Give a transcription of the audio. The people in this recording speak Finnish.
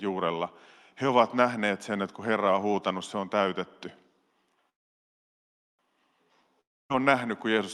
ristijuurella, He ovat nähneet sen, että kun Herra on huutanut, se on täytetty. on nähnyt, kun Jeesus